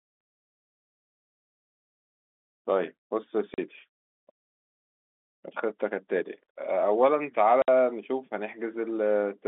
طيب بص يا سيدي الخطة كالتالي آه، أولا تعالى نشوف هنحجز ال- التذاكر